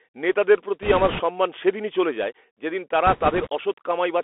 নেতাদের প্রতি আমার সম্মান সেদিনই চলে যায় যেদিন তারা তাদের অসৎ কামাই